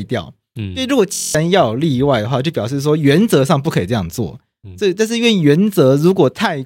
掉。嗯，因为如果既然要有例外的话，就表示说原则上不可以这样做。这但是因为原则如果太